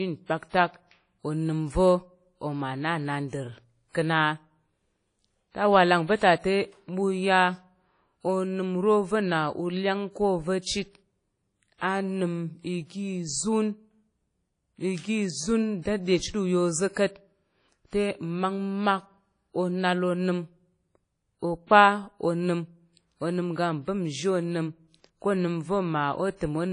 pa̱ kpaktak onəm va̱ oma na nnandər ka̱ na a. Awalang va̱ ta te ɓu ya onəm ro va na u lyang ko oza̱ chit a nəm igi izun igi izun dede chit u ya oza̱ ka̱t te mmakmak o nal onəm, okpa onəm, onəm oga ngbak nzhi onəm ko onəm va̱ ma o təm o